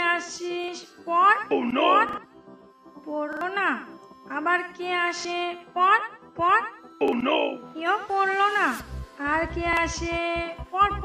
আসিস পর oh, পর পড়লো না আবার কে আসে পর পর কেউ oh, পড়লো না আর কে আসে পর